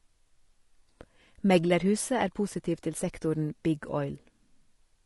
Meglerhuset er positiv til sektoren "Big oil".